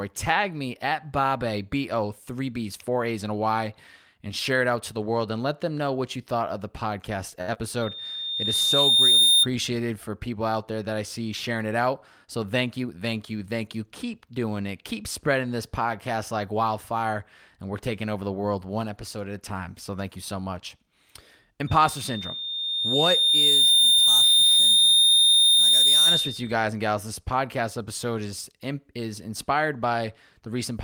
tag me at Babe, B O, three B's, four A's, and a Y, and share it out to the world and let them know what you thought of the podcast episode. It is so greatly appreciated for people out there that I see sharing it out. So thank you, thank you, thank you. Keep doing it. Keep spreading this podcast like wildfire, and we're taking over the world one episode at a time. So thank you so much. Imposter syndrome. What is imposter syndrome? Now I got to be honest with you guys and gals. This podcast episode is is inspired by the recent